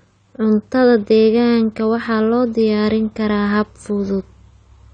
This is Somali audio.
Cuntada deegaanka waxaa loo diyaarin karaa hab fudud.